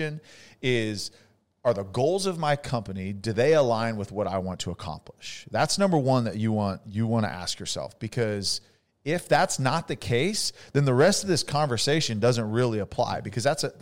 is are the goals of my company do they align with what I want to accomplish that's number 1 that you want you want to ask yourself because if that's not the case then the rest of this conversation doesn't really apply because that's a,